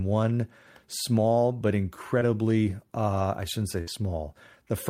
one small but incredibly uh, I shouldn't say small. The first